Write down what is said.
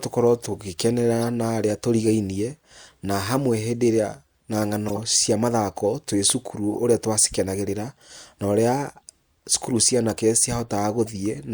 tũkorwo tũgĩkenera na arĩa tũrigainie na hamwe hĩndĩ ĩrĩa na ng'ano cia mathako twĩ cukuru ũrĩa twacikenagĩrĩra na ũrĩa cukuru cia anake ciahotaga gũthiĩ